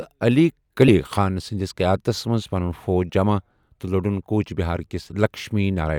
عٔلی کُلی خان سٕنٛدِس قیادتس منز پنُن فوج جمع تہٕ لوٚڑُن کوچ بِہار كِس لَکشمی ناراینَس